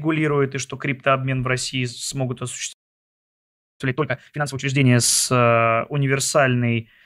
зарегулирует, и что криптообмен в России смогут осуществлять только финансовые учреждения с э, универсальной